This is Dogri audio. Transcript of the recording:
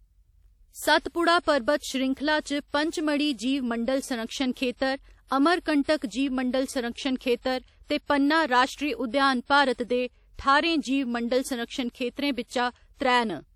सतपुड़ा पर्बत श्रृंखला च पचमढ़ी जीवमंडल संरक्षण खेतर, अमरकंटक जीवमंडल संरक्षण खेतर ते पन्ना राश्ट्री उद्यान भारत दे ठाह्‌रें जीवमंडल संरक्षण खेतरें बिच्चा त्रै न।